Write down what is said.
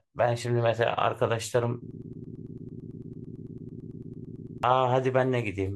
Ben şimdi mesela arkadaşlarım ne Aa hadi ben ne gideyim